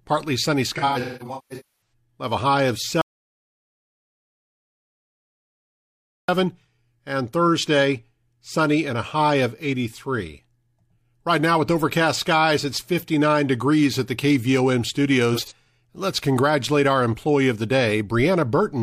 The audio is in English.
Partly sunny skies otherwise. We'll have a high of 57. And Thursday, sunny and a high of 83. Right now, with overcast skies, it's 59 degrees at the KVOM studios. Let's congratulate our employee of the day, Brianna Burton,